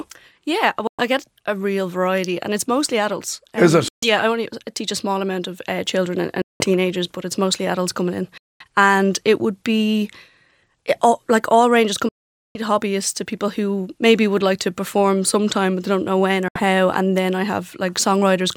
Yeah, well, I get a real variety, and it's mostly adults. Um, Is it? Yeah, I only teach a small amount of uh, children and, and, teenagers, but it's mostly adults coming in, and it would be. Eh, all, like all ranges, com- hobbyists to people who maybe would like to perform sometime, but they don't know when or how. And then I have like songwriters